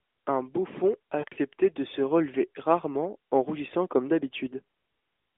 Un bouffon acceptait de se relever rarement en rougissant comme d'habitude.